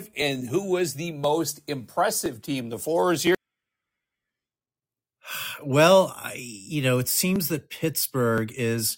and who was the most impressive team the floor is well, I, you know, it seems that Pittsburgh is